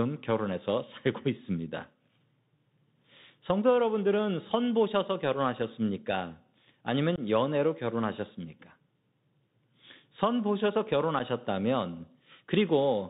결혼해서 살고 있습니다. 성도 여러분들은 선 보셔서 결혼하셨습니까? 아니면 연애로 결혼하셨습니까? 선 보셔서 결혼하셨다면 그리고